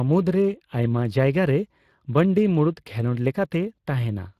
ᱢᱩᱫᱽᱨᱮ ᱟᱭᱢᱟ ᱡᱟᱭᱜᱟᱨᱮ ᱵᱟᱱᱰᱤ ᱢᱩᱲᱩᱫ ᱠᱷᱮᱞᱳᱸᱰ ᱞᱮᱠᱟᱛᱮ ᱛᱟᱦᱮᱸᱱᱟ ᱾